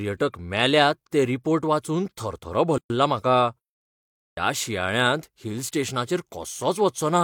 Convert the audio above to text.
पर्यटक मेल्यात ते रिपोर्ट वाचूनच थरथरो भल्ला म्हाका, ह्या शिंयाळ्यांत हिल स्टेशनाचेर कसोंच वच्चो ना